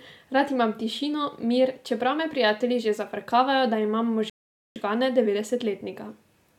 Rad imam tišino, mir, čeprav me prijatelji že zafrkavajo, da imam možgane devetdesetletnika.